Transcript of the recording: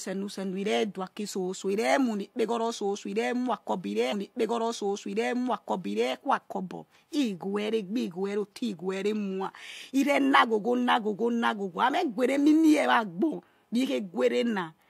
seno seno he̱ re̱ du̱ aki so so̱ he̱ re̱ whonik peghoro so so he̱ re̱ who̱ ha̱ kobo he ghe ere gbia he gwe erota he gwe erewha he̱ re na gho gho na gho gho ha̱ meh guere emi mie vha agbor ri khe guere na